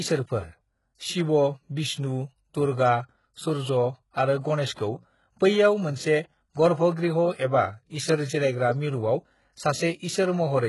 इसोरफोर- शिव, विष्णु, दुर्गा, सूर्य आरो गणेशखौ बैयाव मोनसे गर्भगृह एबा इसोर जिरायग्रा मिरुआव सासे इसोर महरै